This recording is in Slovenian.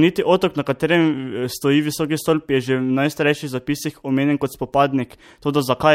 Kamniti otok, na katerem stoji Visoki stolp, je že v najstarejših zapisih omenjen kot Spopadnik, toda zakaj?